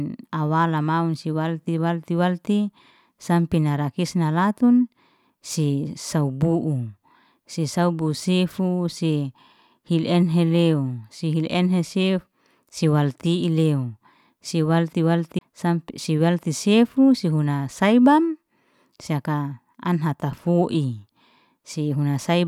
au wala maun, si wal tiwal tiwalti sampe nara kesna latun, sei sabohun sei sabou sefu sei hil enheleo, si hil enhe sef si walti ileo si walti walti sampe si walti sefu si huna sai bam syanhata fo'isi huna sai